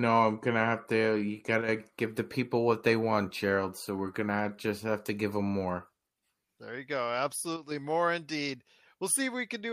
know. I'm gonna have to. You gotta give the people what they want, Gerald. So we're gonna just have to give them more. There you go. Absolutely, more indeed. We'll see if we can do